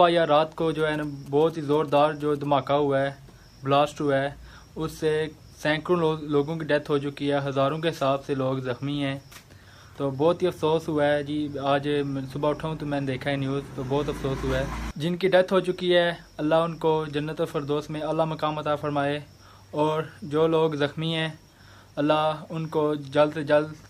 या रात को जो है ना बहुत ही ज़ोरदार जो धमाका हुआ है ब्लास्ट हुआ है उससे सैकड़ों लो, लोगों की डेथ हो चुकी है हज़ारों के हिसाब से लोग ज़ख्मी हैं तो बहुत ही अफसोस हुआ है जी आज सुबह उठाऊँ तो मैंने देखा है न्यूज़ तो बहुत अफसोस हुआ है जिनकी डेथ हो चुकी है अल्लाह उनको जन्नत फ़रदोस में अल्लाह मकाम अता फ़रमाए और जो लोग ज़ख्मी हैं अल्लाह उनको जल्द से जल्द